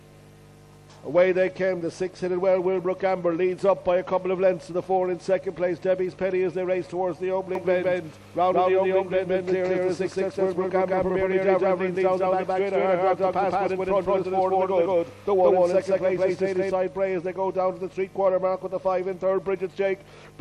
Away they came, the six-headed well, Wilbrook Amber leads up by a couple of lengths to the four in second place. Debbie's Penny as they race towards the opening bend. Round in the opening, bend and clear is the six. That's Wilbrook Amber for Mary Davern. Leads down the back straight. A hard dog to pass when in front and is four to the good. The one in second place is Slaneyside Bray as they go down to the three quarter mark with the five in third, Bridget's Jake.